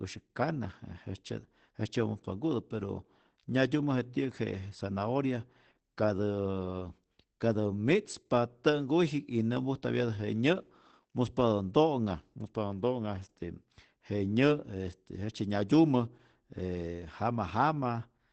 usyak kana je jejtzye jejtzyetä muspa nku'tu, pero nyatyumä je ti'yäk je zanahoria ka täaä katä mi'tzpa tä'nhkuyji'k y nämpujtapyatä je nyä' muspatä nto'nha, muspatä nto'nha este je nyä' este jejtzye nyatyumä e jama jama